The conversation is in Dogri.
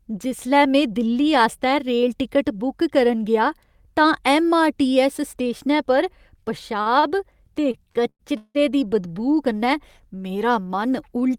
जिसलै में दिल्ली आस्तै रेल टिकट बुक करन गेआ तां ऐम्मआरटीऐस्स स्टेशनै पर पेशाब ते कचरे दी बदबू कन्नै मेरा मन उलटी